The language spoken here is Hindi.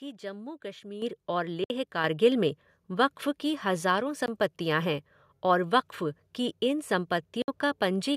कि जम्मू कश्मीर और लेह कारगिल में वक़्फ़ की हज़ारों संपत्तियां हैं और वक़्फ़ की इन संपत्तियों का पंजीकरण